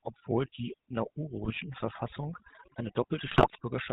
obwohl die nauruischen Verfassung eine doppelte Staatsbürgerschaft